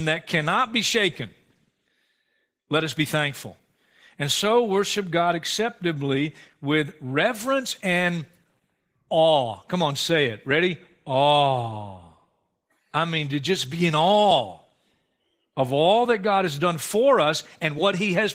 that cannot be shaken, let us be thankful. And so worship God acceptably with reverence and awe. Come on, say it. Ready? Awe. I mean, to just be in awe of all that God has done for us and what He has